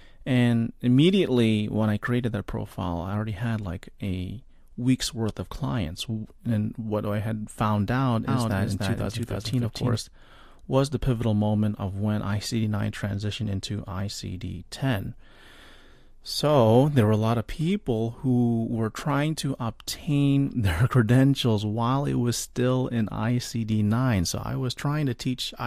And immediately when I created that profile, I already had like a week's worth of clients. And what I had found out is that in 2015, of course, was the pivotal moment of when ICD 9 transitioned into ICD 10. So there were a lot of people who were trying to obtain their credentials while it was still in ICD 9. So I was trying to teach